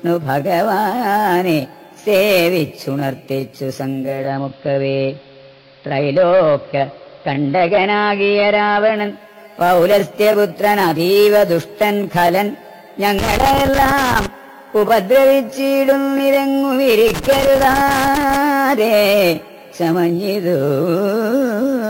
ഭഗവാനെ സേവിച്ചുണർത്തിച്ചു സങ്കടമുക്കവേ ത്രൈലോക്യ കണ്ടകനാകിയ രാവണൻ പൗലസ്ത്യപുത്രൻ അതീവ ദുഷ്ടൻ ഖലൻ ഞങ്ങളെല്ലാം ഉപദ്രവിച്ചിടും നിരങ്ങു വിരിക്കരുതാതെ ശമഞ്ഞിതൂ